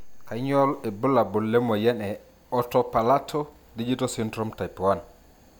Kanyio ibulabul lemoyian e Oto palato digital syndrome type 1?